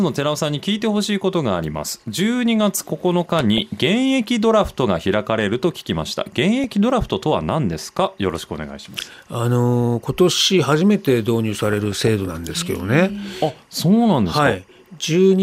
の寺尾さんに聞いてほしいことがあります12月9日に現役ドラフトが開かれると聞きました現役ドラフトとは何ですかよろしくお願いしますあのー、今年初めて導入される制度なんですけどねあそうなんですか、はい12